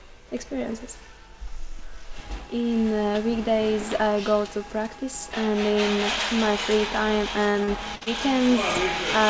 experiences. In uh, weekdays I go to practice and in my free time and weekends